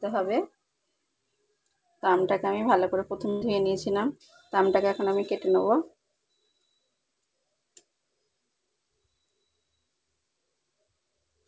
হবে তো আমটাকে আমি ভালো করে প্রথমে ধুয়ে নিয়েছিলাম তো আমটাকে এখন আমি কেটে নেবো